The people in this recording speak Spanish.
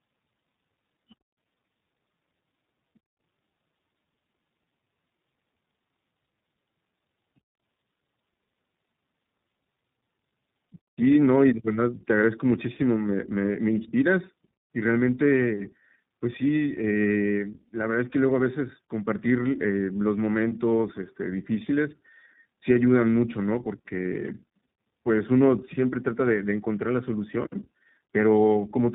Sí, no, y de verdad te agradezco muchísimo, me, me, me inspiras y realmente, pues sí, eh, la verdad es que luego a veces compartir eh, los momentos este, difíciles sí ayudan mucho, ¿no? Porque pues uno siempre trata de, de encontrar la solución, pero como